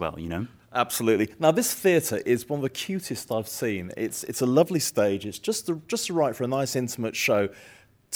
well you know Absolutely. Now, this theatre is one of the cutest I've seen. It's, it's a lovely stage. It's just the, just right for a nice, intimate show.